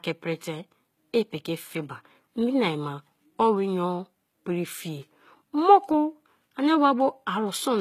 ke prite i piki fiba, minai ma o inyo pri fie, mo ku ani wa bo arisun